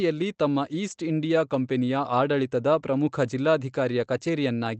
ತಮ್ಮಈಸ್ಟ್ India ಕಂಪೆನಿಯ ಆಡಳಿತದ ಪ್ರಮುಖ ಜಿಲ್ಲಾಧಿಕಾರಿಯ ಕಚೇರಿಯನ್ನಾಗಿ